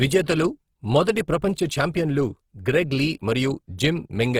విజేతలు, మొదటి 'ప్రపంచ ఛాంపియన్లు', గ్రెగ్ లీ మరియు జిమ్ మెంగెస్.